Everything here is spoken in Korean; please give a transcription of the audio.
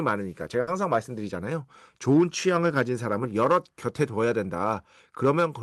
많으니까 제가 항상 말씀드리잖아요. 좋은 취향을 가진 사람을 여러 곁에 둬야 된다. 그러면